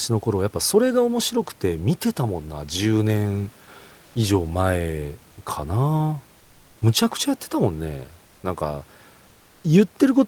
しの頃、やっぱそれが面白くて見てたもんな。10年以上前かな。むちゃくちゃやってたもんね。なんか、言ってるこ